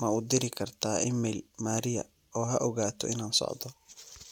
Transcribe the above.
ma u dhiri kartaa iimayl maria oo ha ogaato inaan socdo